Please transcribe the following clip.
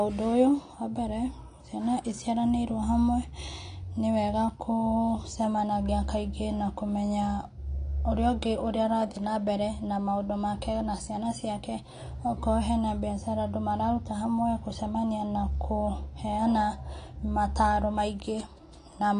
ũndũ ũyũ, wa mbere, ciana iciaranĩirwo handũ hamwe, nĩ wega kũcemanagia kaingĩ na kũmenya ũrĩa ũngĩ ũrĩa arathiĩ na mbere na maũndũ make ona ciana ciake, okorwo hena biacara andũ mararuta hamwe gũcemania na kũheana motaro maingĩ, na